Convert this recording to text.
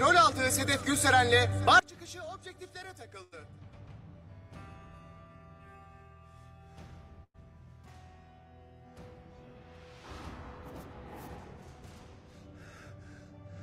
rol aldığı Sedef Gülseren'le bar çıkışı objektiflere takıldı.